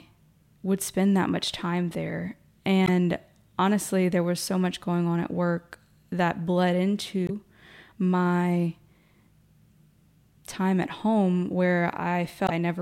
would spend that much time there. And honestly, there was so much going on at work that bled into my time at home where I felt I never